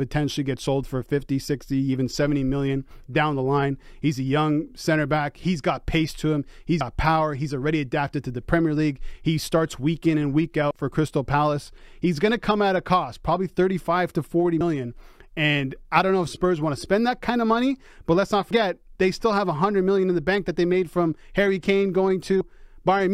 potentially get sold for 50, 60, even 70 million down the line. He's a young center back. He's got pace to him. He's got power. He's already adapted to the Premier League. He starts week in and week out for Crystal Palace. He's going to come at a cost, probably 35 to 40 million. And I don't know if Spurs want to spend that kind of money, but let's not forget they still have 100 million in the bank that they made from Harry Kane going to Bayern